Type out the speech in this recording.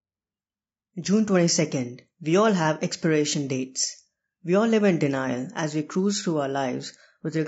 June 22nd. We all have expiration dates. We all live in denial as we cruise through our lives with